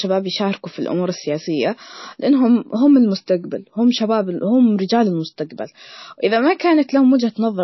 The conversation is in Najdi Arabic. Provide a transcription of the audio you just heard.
الشباب يشاركوا في الأمور السياسية, لإنهم هم المستقبل, هم شباب- هم رجال المستقبل, إذا ما كانت لهم وجهة نظر